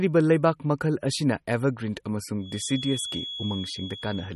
ꯍꯥꯏꯔꯤꯕ ꯂꯩꯕꯥꯛ ꯃꯈꯜ ꯑꯁꯤꯅ ꯑꯦꯚꯔꯒ꯭ꯔꯤꯟ ꯑꯃꯁꯨꯡ ꯗꯦꯁꯤꯗꯨꯋꯁꯀꯤ ꯎꯃꯪꯁꯤꯡꯗ ꯀꯥꯟꯅꯍꯜꯂꯤ꯫